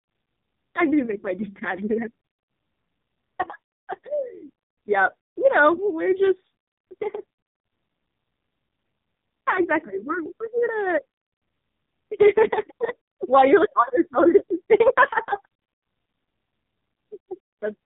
I do make my d- dad do Yeah, You know, we're just yeah, exactly. We're we're here to while you're like on your phone. That's